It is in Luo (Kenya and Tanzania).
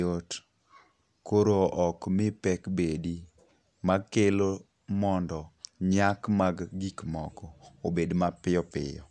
mayot koro ok mi pek bedi makelo mondo nyak mag gigmoko obed mapiyopiyo.